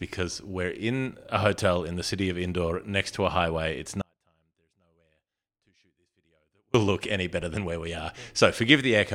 because we're in a hotel in the city of Indore next to a highway. It's will look any better than where we are. So forgive the